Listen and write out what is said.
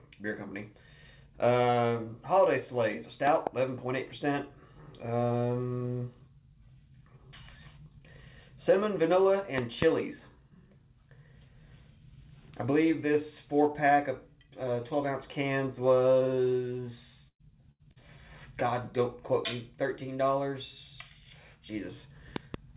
Beer Company. Um, Holiday Slay is a stout, 11.8%. Um, cinnamon, vanilla, and chilies. I believe this four pack of uh, 12 ounce cans was, God, don't quote me, $13. Jesus.